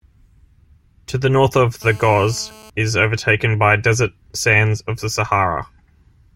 To the north the "goz" is overtaken by the desert sands of the Sahara.